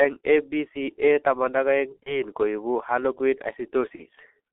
eng' ABCA12 gene koibu harlequin ichthyosis.